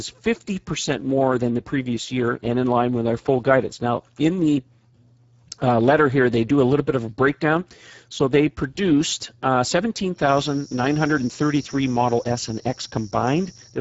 is 50% more than the previous year and in line with our full guidance. Now, in the uh, letter here, they do a little bit of a breakdown. So they produced uh, 17,933 Model S and X combined. They